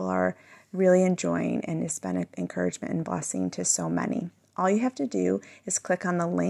are really enjoying and has been an encouragement and blessing to so many. All you have to do is click on the link